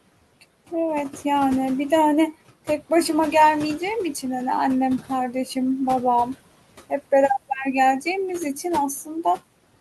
Evet yani bir de hani tek başıma gelmeyeceğim için hani annem, kardeşim, babam hep beraber geleceğimiz için aslında